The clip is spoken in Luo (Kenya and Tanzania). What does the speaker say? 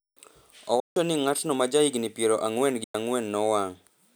Owacho ni ng’atno ma ja higni piero ang'wen gi ang'wen nowang’